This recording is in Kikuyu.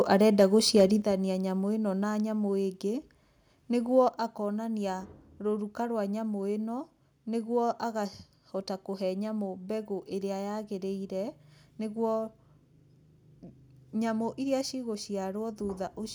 arenda gũciarithania nyamũ ĩno na nyamũ ĩngĩ, nĩguo akonania rũruka rwa nyamũ ĩno, nĩguo agahota kũhe nyamũ mbegũ ĩrĩa yagĩrĩire, nĩguo nyamũ iria cigciarwo thutha